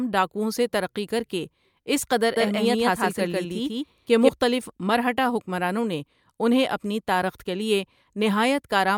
ڈاکووَں سے ترقی کرکے اس قدر اہمیت حاصل کرلی تھی کہ مختلف مرہٹہ حکمرانوں نے انہیں اپنی تارخت کے لیے نہایت کار